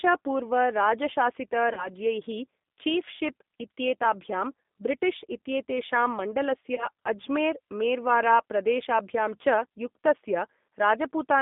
पूर्व राजशासित राज्यैः, छीऴ्शिप् इत्येताभ्यां, ब्रिटिश् इत्येतेषां मण्डलस्य अज्मेर् मेर्वारा प्रदेशाभ्यां च युक्तस्य, राजपूताना